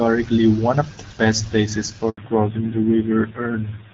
historically one of the best places for crossing the River Erne.